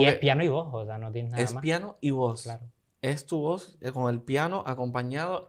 Y es piano y voz, o sea, no tienes nada es más. Es piano y voz. Claro. Es tu voz eh, con el piano acompañado